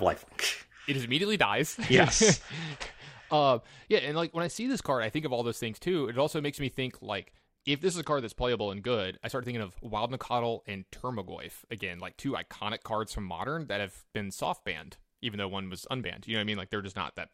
lifelink. It just immediately dies. Yes. uh, yeah, and like when I see this card, I think of all those things too. It also makes me think like if this is a card that's playable and good, I start thinking of Wild Nacatl and Tarmogoyf again, like two iconic cards from Modern that have been soft banned, even though one was unbanned. You know what I mean? Like they're just not that